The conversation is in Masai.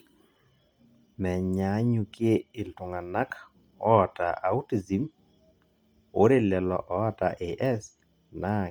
menyaanyukie iltunganak oota autism, ore lelo oota AS naaa